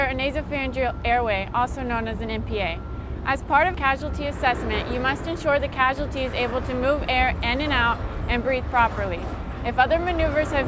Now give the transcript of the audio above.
a nasopharyngeal airway, also known as an NPA. As part of casualty assessment, you must ensure the casualty is able to move air in and out and breathe properly. If other maneuvers have